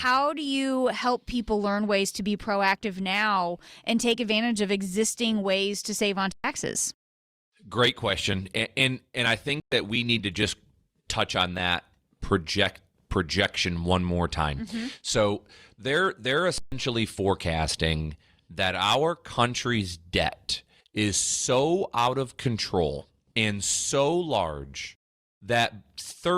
How do you help people learn ways to be proactive now and take advantage of existing ways to save on taxes? Great question. And, and and, I think that we need to just touch on that project projection one more time. Mm-hmm. So they're they're essentially forecasting that our country's debt is so out of control and so large that 30